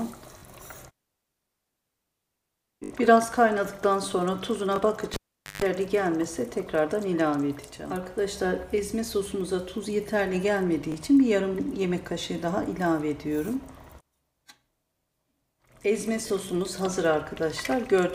Biraz kaynadıktan sonra tuzuna bakacağım. Yeterli gelmese tekrardan ilave edeceğim. Arkadaşlar ezme sosumuza tuz yeterli gelmediği için bir yarım yemek kaşığı daha ilave ediyorum. Ezme sosumuz hazır arkadaşlar. Gördüğünüz